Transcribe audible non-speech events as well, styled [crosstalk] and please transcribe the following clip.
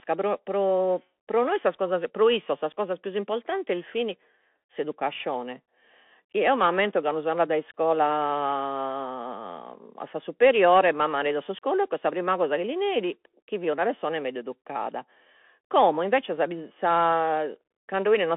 ca pro pro pro nois sas cosas pro issos sas cosas pius importantes fin s'educascione, eo m'ammento cando so andada a iscola [hesitation] a sas superiores mamma andeit a sos collochios sa prima cosa chi li nein chi fio una pessone beneducada, como invece sa [hesitation] sa [hesitation] cando enin a